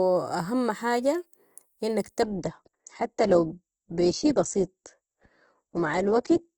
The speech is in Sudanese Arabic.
واهم حاجة انك تبدا حتي لو بشي بسيط ومع الوقت